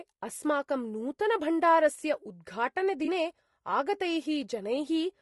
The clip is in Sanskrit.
अस्माकं नूतनभण्डारस्य उद्घाटनदिने आगतैः जनैः